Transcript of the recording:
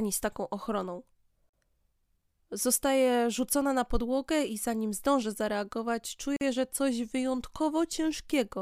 z taką ochroną. Zostaję rzucona na podłogę i zanim zdążę zareagować, czuję, że coś wyjątkowo ciężkiego